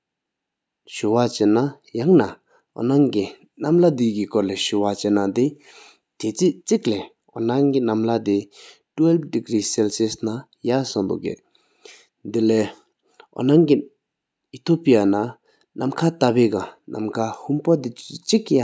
གིས་ས་ནས་ལབ་ས་གིིས་སྐོར་ལས་ཤུའ་བ་ཆ་ན་ཡང་ན་འོ་ནམས་གི་ནམ་ལྷ་དེ་སྐོར་ལས་ཤུའ་བ་ཆ་ན་ད་ཐེ་ཆིག། ལསང་ཡོང་ འོ་ནམས་གི་ནམ་ལྷ་དེ་བཅུ་གཅིག་ལྔ་སྐུར་ས་ཡོངོ་བས་ཡོད་པ་དང་། དེ་ལེ་ ཨིཨམས་ སི་རང་གས་ནམ་ཁ་ལ་བཅག་ན་མ་དེ་དགུ་སུ་སུ་ ལོ་ ཀྲཇིས་ལེ་བདེ་གག་ཁ་ལ་ ནམ་ཁ་ ལདེ་རགག་དུ་ཁ་ ཀ་བ་ཅང་གིིུ་ཤུ་ལགོར་ཁད།